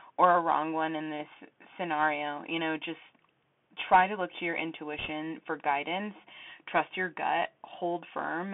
or a wrong one in this scenario. You know, just try to look to your intuition for guidance, trust your gut, hold firm,